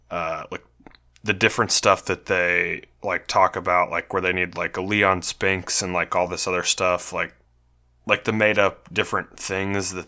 uh like the different stuff that they like talk about, like where they need like a Leon Spinks and like all this other stuff, like like the made up different things that